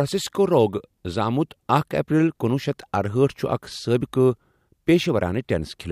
Francisco Roig زامُت اکھَ اَپریٖل کنۄہُ شیتھ ارہأٹھ چھُ اَکھ سٲبِقہٕ پیشہٕ وَرانہٕ ٹینِس